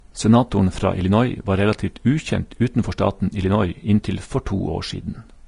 Senatoren fra Illinois var relativt ukjent utenfor staten Illinois inntil for to år siden.